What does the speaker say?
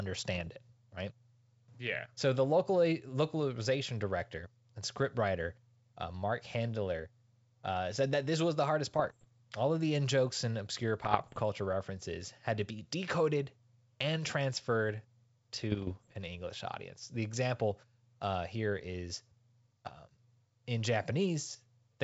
understand it, right? Yeah. So the local localization director and scriptwriter, uh, Mark Handler, uh, said that this was the hardest part. All of the in jokes and obscure pop culture references had to be decoded and transferred to an English audience. The example uh, here is um, in Japanese, they